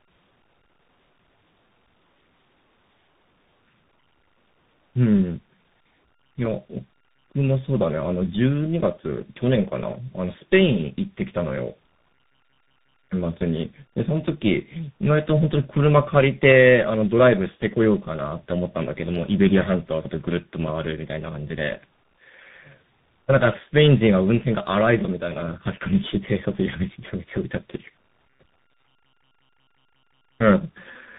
うん。いや、僕もそうだね、あの、12月、去年かな、あの、スペイン行ってきたのよ。年末に。で、その時、意外と本当に車借りて、あの、ドライブしてこようかなって思ったんだけども、イベリア半島をちょっとぐるっと回るみたいな感じで、なんかスペイン人は運転が荒いぞみたいな書き込み聞いて、ちょっとやめて、やめておいたっていう。うん。